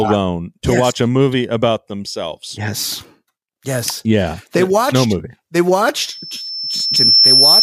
alone uh, to yes. watch a movie about themselves. Yes. Yes. Yeah. They watched no movie. They watched Jason. They watched